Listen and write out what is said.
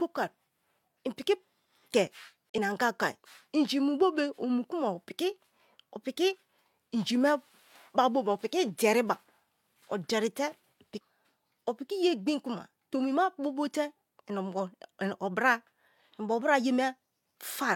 pokai inpiki ke ina anga konai, inju mu bo be̠ omu ku ma piki o piki inyi me ba boma o piki de ribà obiki ye gbin kuma tomi ba te fè,